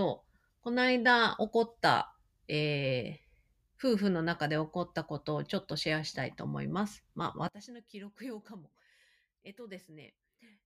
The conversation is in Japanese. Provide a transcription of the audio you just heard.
ど、この間起こった、えー、夫婦の中で起こったことをちょっとシェアしたいと思います。まあ、私の記録用かも。えっ、とですね、